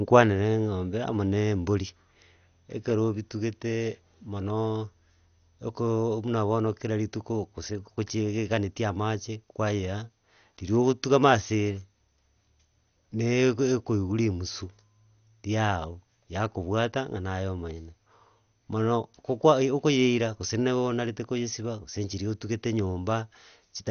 Obotugi bwa engombe ne embori. Ikwanere. Engombe amo ne embori. Ekero obitugete mon, okoo buna bono. kera rituko. Gosee ne eganetie amache. kwayea. riria ogotugama asere. Ne. e koigwa rimusu. riao. Yakobwata buna nganaye omoyene. Mono gokonyeira. gose nonarete koyesiba. gose chiria otugete nyomba. chitari